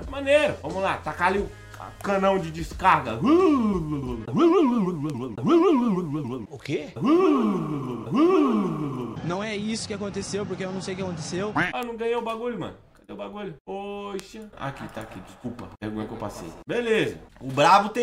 Maneiro. Vamos lá, tacar tá ali o canão de descarga. O quê? Não é isso que aconteceu, porque eu não sei o que aconteceu. Ah, não ganhei o bagulho, mano. Cadê o bagulho? Poxa. Aqui, tá aqui. Desculpa. Vergonha que eu passei. Beleza. O Bravo tem